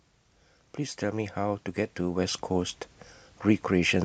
Please Tell Me How to get to West Coast Recreation